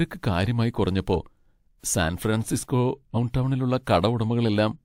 തിരക്ക് കാര്യമായി കുറഞ്ഞപ്പോ, സാൻ ഫ്രാൻസിസ്കോ ഡൗൺ ടൗണിലുള്ള കടഉടമകളെല്ലാം